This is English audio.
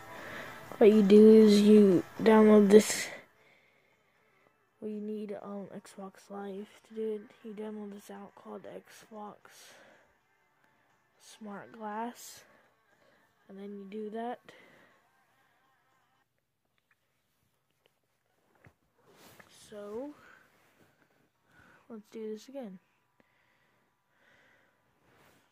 What you do is you download this. Well, you need um, Xbox Live to do it. You download this out called Xbox Smart Glass, and then you do that. So let's do this again.